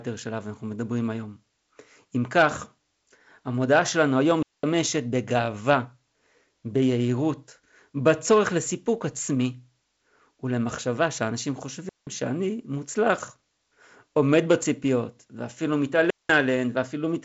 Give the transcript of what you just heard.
שלו אנחנו מדברים היום. אם כך, המודעה שלנו היום משתמשת בגאווה, ביהירות, בצורך לסיפוק עצמי ולמחשבה שאנשים חושבים שאני מוצלח, עומד בציפיות ואפילו מתעלם מעליהן ואפילו